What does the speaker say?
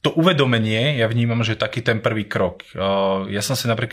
to uvedomenie, ja vnímam, že taký ten prvý krok. Uh, ja som si napríklad